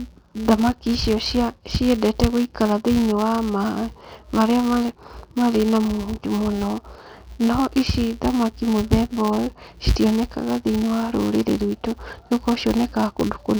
thamaki icio cia ciendete gũikara thĩ-ini wa maaĩ marĩa marĩ marĩ na munju mũno. No ici thamaki muthemba ũyũ citionekanaga thĩi-inĩ wa rũrĩrĩ rwitũ, nĩgũkorwo cionekaga kũndũ